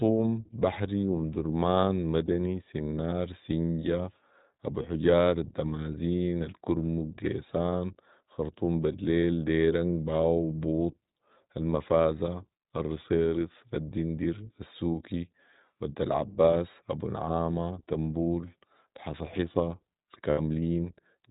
،بحري ،امدرمان ،مدني ،سنار، سنجه، ابوحجار، الدمازين ،الكرمك، قيسان، خرطوم بالليل ،ديرنق ،باو، بوط ،المفازه ،الرصيرص، الدندر ،السوكي ،ودالعباس، ابو نعامه، تمبول ،الحصحيصا ،الكاملين